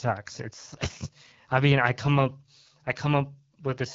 sucks. It's, it's I mean, I come up I come up with this